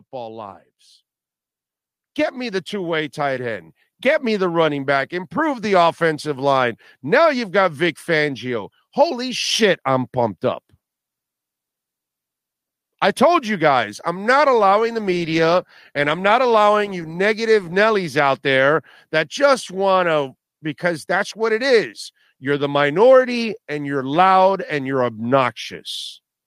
football lives? Get me the two way tight end. Get me the running back. Improve the offensive line. Now you've got Vic Fangio. Holy shit, I'm pumped up. I told you guys, I'm not allowing the media and I'm not allowing you negative Nellies out there that just want to, because that's what it is. You're the minority and you're loud and you're obnoxious.